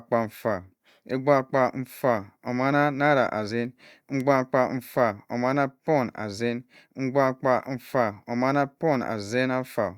kpa afa omanna naira asin, abgubha kpa affa po asin abgubha afa omanna po asin afa